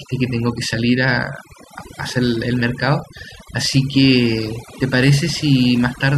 viste que tengo que salir a, a hacer el, el mercado. Así que, ¿te parece si más